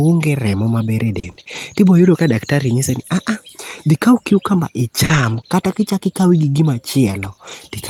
oonge remo maber edende tiboyudo ka daktari ng'ise ni aah, dhi ikaw cucumber icham kata kichaki ikawe gi gimachielo tikawe